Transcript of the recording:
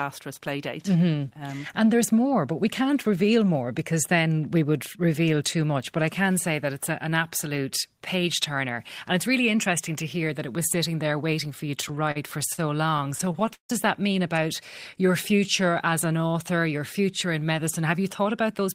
disastrous playdate. Mm-hmm. Um, and there's more, but we can't reveal more because then we would reveal too much. But I can say that it's a, an absolute page turner. And it's really interesting to hear that it was sitting there waiting for you to write for so long. So, what does that mean about your future as an author, your future in medicine? Have you thought about those